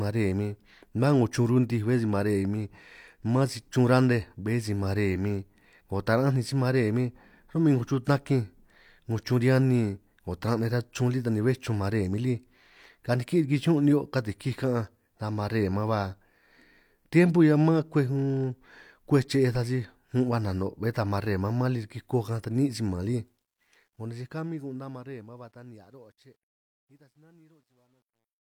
mare min mán 'ngo chun runtij bé si mare min, mán si chun rane bé si mare min 'ngo taran'anj ni si mare min, ru'min 'ngo chun tnakinj 'ngo chun reanin 'ngo taran' nej ra chun lí ta ni bé chun mare min lí, ka' nikin' riki chiñún' nihio' kati' kij kaanj ta mare maan ba, tiempo hia mán kwej unn kwej chee taj sij un' huaj nano' bé ta mare maan mán lí, riki koj kaanj taj ninj niin' si man lí 'ngo nej chej kahuin kun', ta mare maan hua ta nihia' ro' aché nitaj si nanin ro' si hua nan si.